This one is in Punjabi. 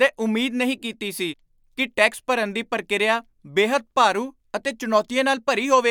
ਉਮੀਦ ਨਹੀਂ ਕੀਤੀ ਸੀ ਕਿ ਟੈਕਸ ਭਰਨ ਦੀ ਪ੍ਰਕਿਰਿਆ ਬੇਹੱਦ ਭਾਰੂ ਅਤੇ ਚੁਣੌਤੀਆਂ ਨਾਲ ਭਰੀ